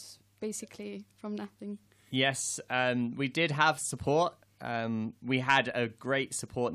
just basically from nothing? Yes, um, we did have support um, we had a great support